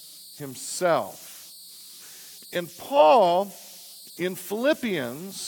himself. And Paul in Philippians